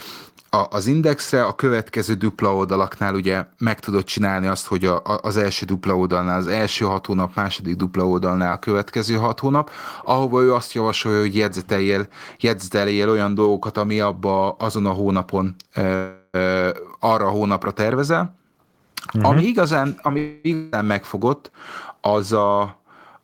a, az indexre, a következő dupla oldalaknál ugye meg tudod csinálni azt, hogy a, a, az első dupla oldalnál, az első hat hónap, második dupla oldalnál a következő hat hónap, ahova ő azt javasolja, hogy jegyzeteljél, jegyzeteljél olyan dolgokat, ami abba azon a hónapon, ö, arra a hónapra tervezel. Uh-huh. Ami, igazán, ami igazán megfogott, az a,